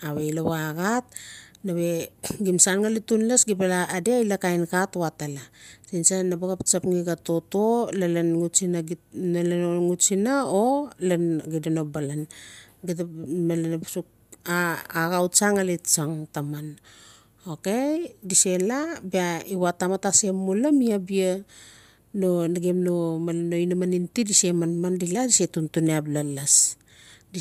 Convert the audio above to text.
awe ilawa xt nave gim sagali tun las gim baa laa adi ai la kain xaat watala sin tsa na baa xap tsapgi xaa toto lalan xutsina o lalan nigita no balan malen na baa sux axau tsa gali tsog taman okay do se laa bia uwa tamat ase mula mi abia nagem no inaman in ti di se manman dise tun-tun abia las di